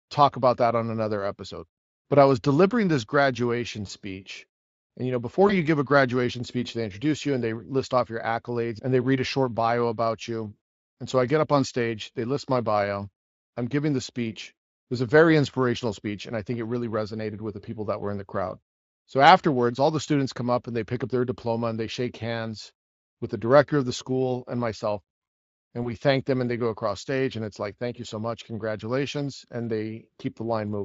talk about that on another episode. But I was delivering this graduation speech. And, you know, before you give a graduation speech, they introduce you and they list off your accolades and they read a short bio about you. And so I get up on stage, they list my bio, I'm giving the speech. It was a very inspirational speech, and I think it really resonated with the people that were in the crowd. So afterwards, all the students come up and they pick up their diploma and they shake hands with the director of the school and myself. And thank them and they go across stage and it's like, thank you so much, congratulations. And they keep the line